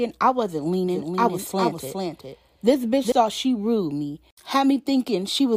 I wasn't leaning, I was slanted. This bitch thought she ruled me, had me thinking she was